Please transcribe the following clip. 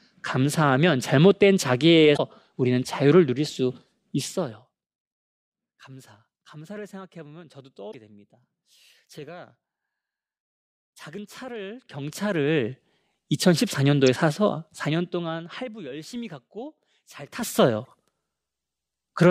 감사하면 잘못된 자기애에서 우리는 자유를 누릴 수 있어요. 감사. 감사를 생각해 보면 저도 떠올리게 됩니다. 제가 작은 차를, 경차를 2014년도에 사서 4년 동안 할부 열심히 갖고 잘 탔어요.